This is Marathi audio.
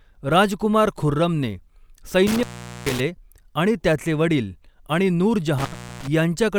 राजकुमार खुर्रमने सैन्य केले आणि त्याचे वडील आणि नूरजहाँ यांच्याकडे